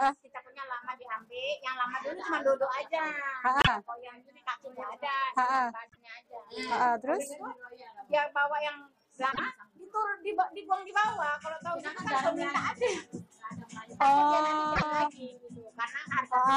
uh -huh. kita punya lama diambil yang lama dulu cuma duduk aja uh -huh. kalau yang ini kaki nggak ada uh -huh. badannya aja uh -uh. terus ya bawa yang lama ditur di dibuang di bawah kalau tahu itu kan minta aja Oh. Lagi, gitu. Karena harga